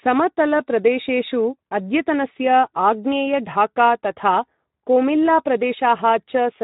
समतलप्रदेशेषु अद्यतनस्य आग्नेय ढाका तथा कोमिल्लाप्रदेशाः च